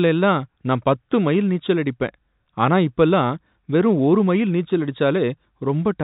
எல்லாம் நான் பத்து மைல் நீச்சல் அடிப்பேன், ஆனா இப்பெல்லாம் வெறும் ஒரு மைல் நீச்சல் அடிச்சாலே ரொம்ப